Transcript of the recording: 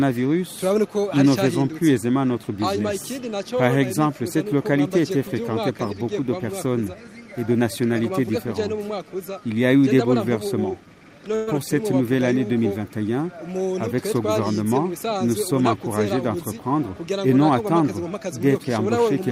coronavirus, nous ne faisons plus aisément notre business. Par exemple, cette localité était fréquentée par beaucoup de personnes et de nationalités différentes. Il y a eu des bouleversements. Pour cette nouvelle année 2021, avec ce gouvernement, nous sommes encouragés d'entreprendre et non attendre d'être embauchés quelque